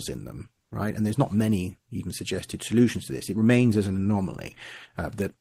in them, right? And there's not many even suggested solutions to this. It remains as an anomaly uh, that